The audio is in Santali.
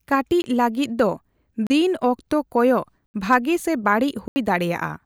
ᱠᱟᱴᱤᱪ ᱞᱟᱹᱜᱤᱫ ᱫᱚ, ᱫᱤᱱ ᱚᱠᱛᱚ ᱠᱚᱭᱚᱜ ᱵᱷᱟᱹᱜᱤ ᱥᱮ ᱵᱟᱹᱲᱤᱡ ᱦᱩᱭ ᱫᱟᱲᱽᱮᱭᱟᱜᱼᱟ ᱾